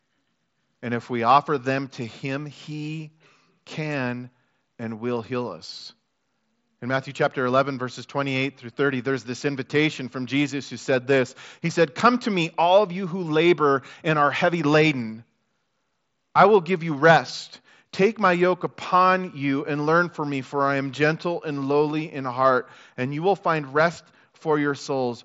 And if we offer them to Him, He can and will heal us. In Matthew chapter 11, verses 28 through 30, there's this invitation from Jesus who said this He said, Come to me, all of you who labor and are heavy laden. I will give you rest. Take my yoke upon you and learn from me, for I am gentle and lowly in heart, and you will find rest for your souls,